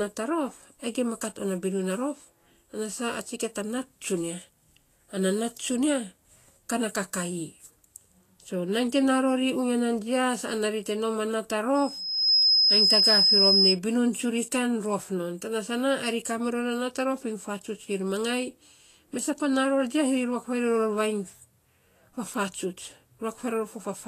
nat a rof, ai gima kat on a binun a rof, tana saa a tsikia ta nat tsunia, ana nat tsunia ka na kakaii. So nainy te naa rori uya nan jias ana ri te nom a nat a rof, ainy tagaa fi rom nei binun tsuri kan rof non, tana sana ari kamiro a nat a rof iny fatsuts ir mangai. Mesapan naa ror jias ri te ruak faarei ror vainy fafatsuts, ruak faarei ror